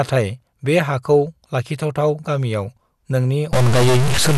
नाथाय बे हाखौ लाखिथावथाव गामियाव नोंनि अनगायै